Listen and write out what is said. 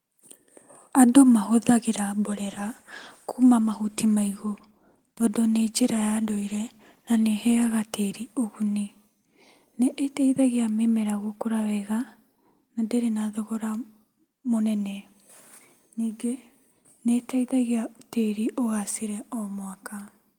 Andũ mahũthagĩra mborera kuuma mahuti maigũ tondũ nĩ njĩra ya ndũire na nĩ ĩheaga tĩri ũguni. Nĩ ĩteithagia mĩmera gũkũra wega na ndĩrĩ na thogora mũnene. Ningĩ nĩ ĩteithagia tĩri ũgacĩre o mwaka.